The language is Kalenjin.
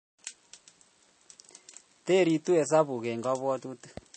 Toritu esabuk eng' kabwotite